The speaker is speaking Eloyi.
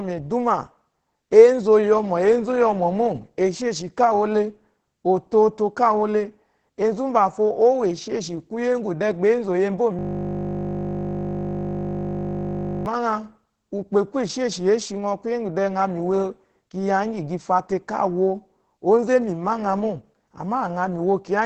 mu èdúmà, ěnzù o yi ɔmɔ̀, ěnzù ó yi ɔmɔ̀ mô, èshêshì káa wo le, òtoto káa wo le. Enzu úmbàfo ǒ wo èshêshì kwúyè úŋgwù dɛɛ, ìmá ŋa. Ùkpò è kwú èshêshì ě shi ŋɔ kwúyè úŋgwù dɛɛ ŋa mu ìwo kyiya ìŋgyì gbà i fa te káa wo. Ǒnzù é mu ìmá ŋa mô, amâ ŋa yi mu ìwo kyiya